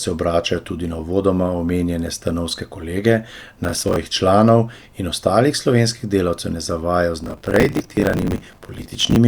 se obračajo tudi na uvodoma omenjene stanovske kolege, naj svojih članov in ostalih slovenskih delavcev ne zavajajo z vnaprej diktiranimi političnimi